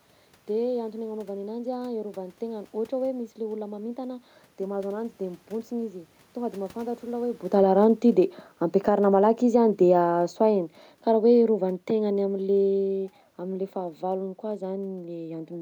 de antony agnanaovany ananjy a iarovany tegna, ohatra hoe misy le olona mamintana de mahazo ananjy de mibontsigna izy, tonga de mahafantatra olona hoe botala rano ty de ampiakarina malaky izy a de soahina, karaha hoe iarovan'ny tegnany am'le am'le fahavalony koa zany n- le antony